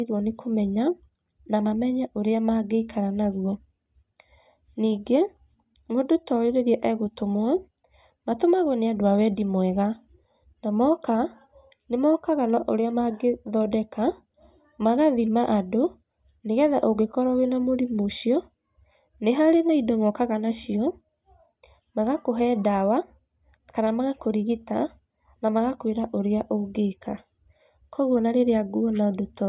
nĩ kũmenya, na mamenye ũrĩa mangĩikara naguo. Ningĩ, mũndũ ta ũyũ rĩrĩa agũtũmwo, matũmagwo nĩ andũ a wendi mwega, na moka nĩ mokaga na ũrĩa mangĩthondeka, magathima andũ, nĩgetha ũngĩkorwo wĩna mũrimũ ũcio, nĩ harĩ na indo mokaga nacio, magakũhe ndawa, kana magakũrigita, na magakwĩra ũrĩa ũngĩka. Koguo ona rĩrĩa nguona ũndũ ta